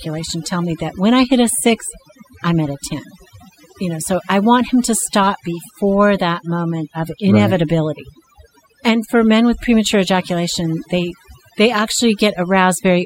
ejaculation tell me that when I hit a six, I'm at a 10. You know, so I want him to stop before that moment of inevitability. Right. And for men with premature ejaculation, they, they actually get aroused very